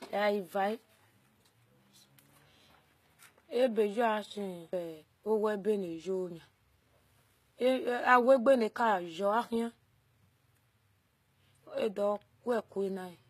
evae ebeyoashna uwaebeniuoni awagenikayoahi wekuni